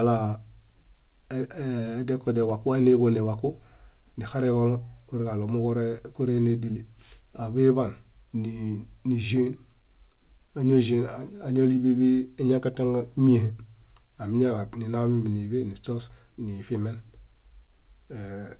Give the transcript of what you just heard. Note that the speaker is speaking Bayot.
wala áneġonewaku nikareġolo purġalo muġukorenedili níĵeen. Añaĵen añalieñankata amiñaḃan ninaniśos niṗimen